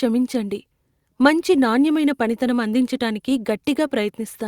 క్షమించండి, మంచి నాణ్యమైన పనితనం అందించటానికి గట్టిగా ప్రయత్నిస్తాను.